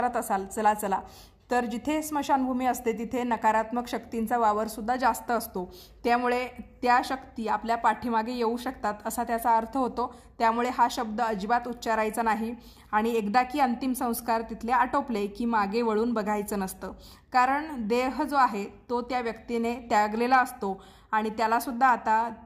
असाल चला चला तर जिथे स्मशानभूमी असते तिथे नकारात्मक शक्तींचा वावरसुद्धा जास्त असतो त्यामुळे त्या शक्ती आपल्या पाठीमागे येऊ शकतात असा त्याचा अर्थ होतो त्यामुळे हा शब्द अजिबात उच्चारायचा नाही आणि एकदा की अंतिम संस्कार तिथले आटोपले की मागे वळून बघायचं नसतं कारण देह जो आहे तो त्या व्यक्तीने त्यागलेला असतो आणि त्यालासुद्धा आता